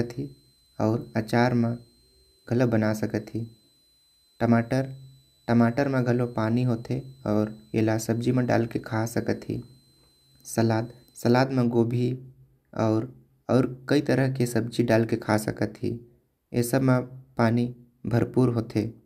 हे आऊ आचार म कला बना सकत। ही टमाटर टमाटर म गालों पानी होते आऊ एला सब्जी मा डाल के खा सकत। ही सलाद सलाद म गोभी ओर ओर कई तरह के सब्जी डाल के खा सकत। ही ए सब म पानी भरपूर होते।